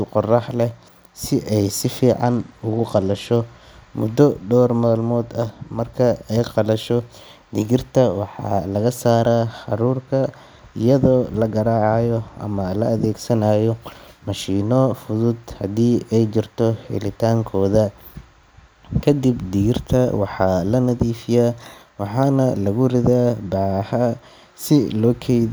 qorrax leh si ay si fiican ugu qalasho muddo dhowr maalmood ah. Marka ay qalasho, digirta waxaa laga saaraa haruurka iyadoo la garaacayo ama la adeegsanayo mashiinno fudud haddii ay jirto helitaankooda. Kadib digirta waxaa la nadiifiyaa, waxaana lagu riddaa bacaha si loo keydiyo